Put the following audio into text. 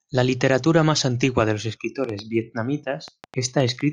La literatura más antigua de los escritores vietnamitas está escrita